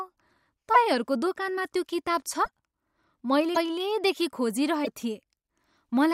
तपाईँहरूको दोकानमा त्यो किताब छ? मैले कहिलेदेखि खोजिरहेको थिएँ। मलाई